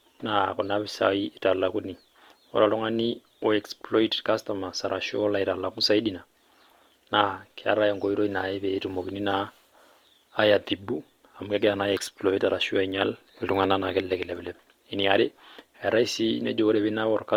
naa Kuna pisai[eitalakuni ore oltung'ani oixiploid irkastomas ashu olo aitaleku zaidi ena naa keetae enkoitoi petumoki aitibu amu kegira naaji exploid iltung'ana ashu ainyial naa kelelek eilepilep niari etae sii ore oinap